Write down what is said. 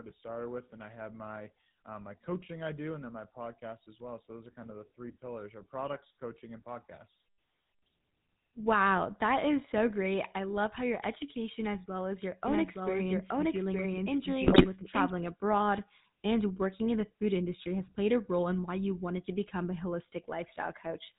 what it started with. And I have my, um, my coaching I do, and then my podcast as well. So those are kind of the three pillars are products, coaching, and podcast. Wow, that is so great. I love how your education, as well as your own experience dealing with an injury, traveling abroad, and working in the food industry, has played a role in why you wanted to become a holistic lifestyle coach.